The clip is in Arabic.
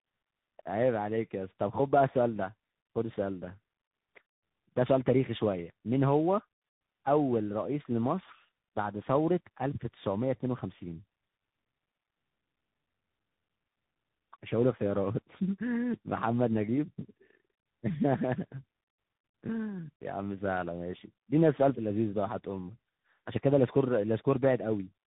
عيب عليك يا اسطى طب خد بقى السؤال ده خد السؤال ده ده سؤال تاريخي شوية مين هو أول رئيس لمصر بعد ثورة 1952 مش هقول اختيارات محمد نجيب يا عم سهلة ماشي اديني السؤال في اللذيذ بقى حت امك عشان كده الاسكور الاسكور بعد قوي